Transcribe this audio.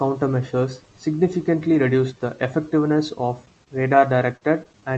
countermeasures significantly reduced the effectiveness of radar-directed